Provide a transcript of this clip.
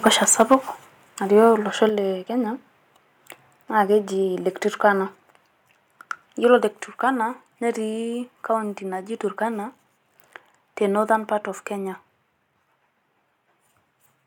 aiposha sapuk, natii olosho leKenya. Naa keji Lake Turkana, Yiolo lake Turkana netii Ekaunti naji Turkana te Northern part of Kenya